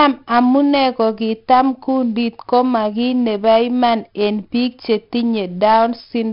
amunee kungit ap kundit koma kii ne paiman en piik chetinye Down�s